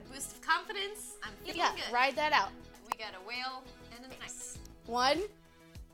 boost of confidence. I'm feeling yeah, good. Ride that out. We got a whale and an ice. One.